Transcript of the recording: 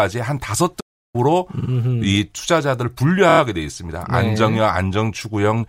한5 등급으로이 투자자들을 분류하게 돼 있습니다. 네. 안정형, 안정추구형,